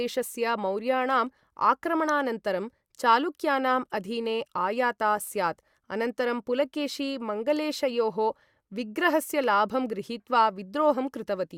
प्रदेशस्य मौर्याणाम् आक्रमणानन्तरं, चालुक्यानाम् अधीने आयाता स्यात्, अनन्तरं पुलकेशि मङ्गलेशयोः विग्रहस्य लाभं गृहीत्वा विद्रोहं कृतवती।